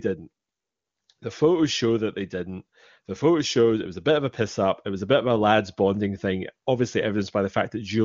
didn't. The photos show that they didn't. The photos show it was a bit of a piss up. It was a bit of a lads bonding thing, obviously evidenced by the fact that